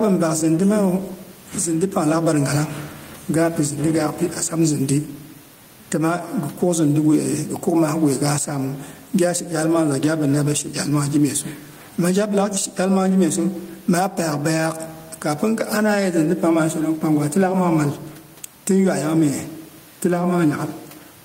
gabi bak zindi mawu, zindi pang lakbar nghalang gapi zindi gaak pi asam zindi təma gɨ kuk zɨndiguye gɨtuk maa ghye gaa saamu. Gya she iyal mangza gabina be she iyal mang gimyesu. Ama gya bilaak be she iyal mang gimyesu maa paak beiyaak, kapin gɨ ana ye zindi pangnwu maa shenong panggwa tilaak mang mal, tin yuayang myes, tilaak mang nya'ghal